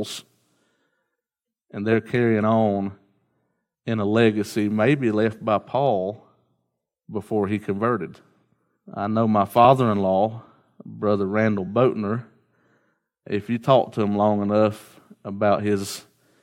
and they're carrying on in a legacy maybe left by Paul before he converted. I know my father in law, Brother Randall Boatner, if you talk to him long enough about his